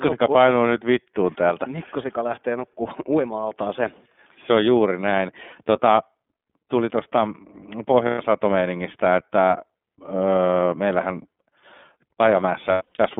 Sika nukkuu. painuu nyt vittuun täältä. Mikko Sika lähtee nukkuu uimaaltaan se. Se on juuri näin. Tota, tuli tuosta Pohjolan satomeiningistä, että öö, meillähän Pajamäessä kasvaa